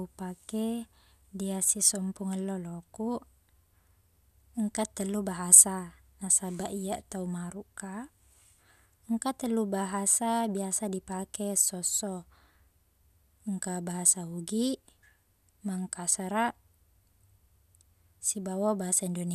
upake diasisseng sempung loloku, engka tellu bahasa. Nasabaq, iyaq tau marukkaq. Engka tellu bahasa biasa dipake essosso. Engka bahasa Ugiq, Mangkasara, sibawa bahasa